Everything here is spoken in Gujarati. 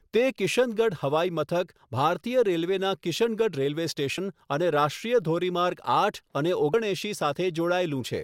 તે કિશનગઢ હવાઈમથક, ભારતીય રેલવેના કિશનગઢ રેલવે સ્ટેશન અને રાષ્ટ્રીય ધોરીમાર્ગ આઠ અને ઓગણએંશી સાથે જોડાયેલું છે.